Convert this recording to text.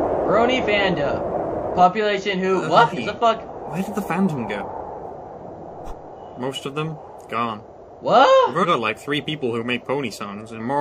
Brony Fandom. Population who uh, what? Gives a fuck. Where did the fandom go? Most of them gone. What? We've got like three people who make pony songs, and more